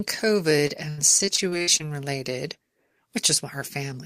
COVID and situation related, which is what her family